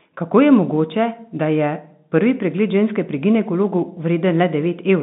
Kako je mogoče, da je, prvi pregled ženske pri ginekologu vreden le devet